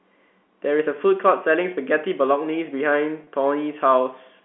there is a food court selling Spaghetti Bolognese behind Toney's house